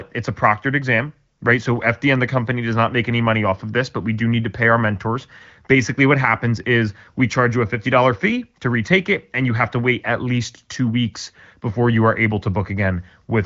it's a proctored exam, right? So FDN, the company, does not make any money off of this, but we do need to pay our mentors. Basically, what happens is we charge you a $50 fee to retake it, and you have to wait at least two weeks before you are able to book again with